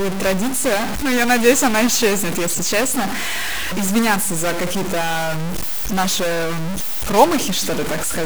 будет традиция, но я надеюсь, она исчезнет, если честно. Извиняться за какие-то наши промахи, что ли, так сказать.